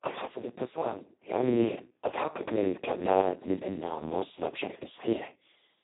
كابل الشبكة مباشرة باللابتوب. وإذا